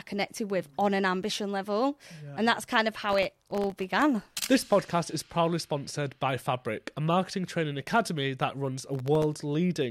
connected with on an ambition level. Yeah. And that's kind of how it all began. This podcast is proudly sponsored by Fabric, a marketing training academy that runs a world leading